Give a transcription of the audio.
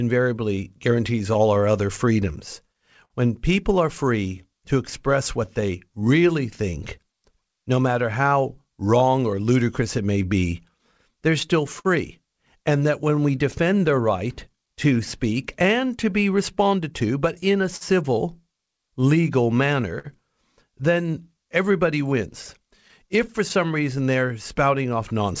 invariably guarantees all our other freedoms. When people are free to express what they really think, no matter how wrong or ludicrous it may be, they're still free. And that when we defend their right to speak and to be responded to, but in a civil, legal manner, then everybody wins. If for some reason they're spouting off